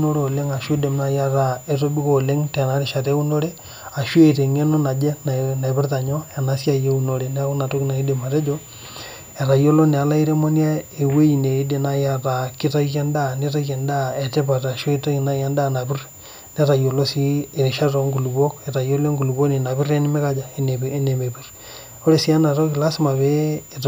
oleng tenewueji ewunore ashu etaa eng'eno naje naipirta ena siai ewunore neeku enatoki najii aidim atejo etayiolo naa elairemoni ewueji naaji nitaki endaa ashu eitaki endaa napir netayiolo siierishat oo nkulupuok etayiolo enkulupuoni napir wenemepir ore sii ena toki naa lasima pee